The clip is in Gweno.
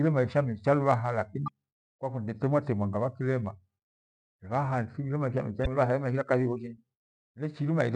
maisha mecha lakini kwaku nditemwatemwa nyabha kilema, lubhaha thighire maisha mechanyi thairima ighira kathi yoyosheni nlechuirima